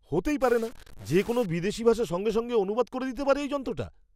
হতেই পারে না! যে কোনও বিদেশী ভাষা সঙ্গে সঙ্গে অনুবাদ করে দিতে পারে এই যন্ত্রটা?